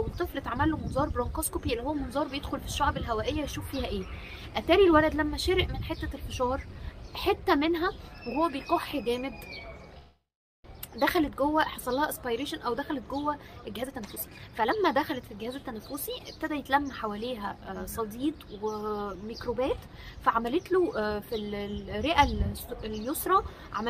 والطفل اتعمل له منظار برونكوسكوبي اللي هو منظار بيدخل في الشعب الهوائيه يشوف فيها ايه اتاري الولد لما شرق من حته الفشار حته منها وهو بيكح جامد دخلت جوه حصل لها اسبيريشن او دخلت جوه الجهاز التنفسي فلما دخلت في الجهاز التنفسي ابتدى يتلم حواليها آه، صديد وميكروبات فعملت له آه، في الرئه اليسرى